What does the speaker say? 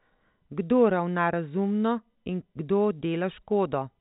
Kdo ravna razumno in kdo dela škodo?